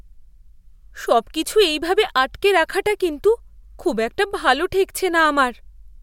সবকিছু এইভাবে আটকে রাখাটা কিন্তু খুব একটা ভালো ঠেকছে না আমার!